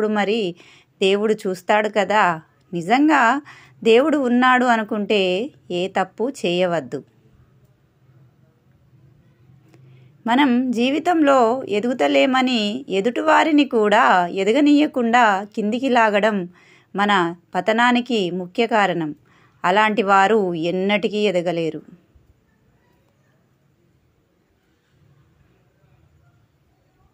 మరి దేవుడు చూస్తాడు కదా నిజంగా దేవుడు ఉన్నాడు అనుకుంటే ఏ తప్పు చేయవద్దు మనం జీవితంలో ఎదుగుతలేమని ఎదుటివారిని కూడా ఎదగనీయకుండా కిందికి లాగడం మన పతనానికి ముఖ్య కారణం అలాంటి వారు ఎన్నటికీ ఎదగలేరు